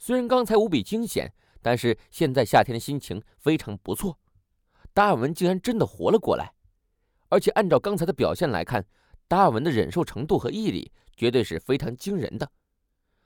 虽然刚才无比惊险，但是现在夏天的心情非常不错。达尔文竟然真的活了过来，而且按照刚才的表现来看，达尔文的忍受程度和毅力绝对是非常惊人的，